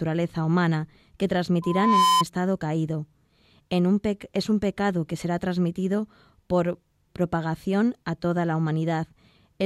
naturaleza humana, que transmitirán en un estado caído. es un pecado que será transmitido por propagación a toda la humanidad, es